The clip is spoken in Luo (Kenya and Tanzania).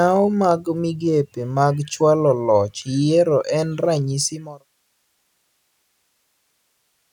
yaw mag migepe mag chwalo loch yiero en ranyisi moromo yango rach mar tulo